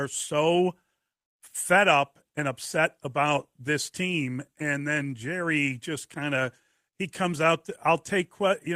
are so fed up and upset about this team, and then Jerry just kind of he comes out. To, I'll take you